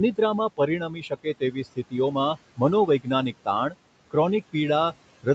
અનિદ્રામાં પરિણમી શકે તેવી સ્થિતિઓમાં મનોવૈજ્ઞાનિક તાણ, ક્રોનિક પીડા,